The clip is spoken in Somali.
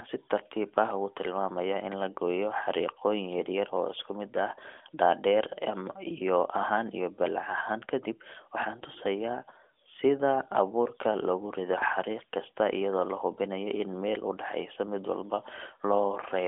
si tartiib ah uku timami kartah in lagoyoh xarikoyin yaryar oo iskumit aah deer daar iyo baleec ahaan kadib, waxantosaya setha abuur ka lokurithoh xarifkasta eyado lahubinayoh ini meel u daceeysoh mid walba lovrartoh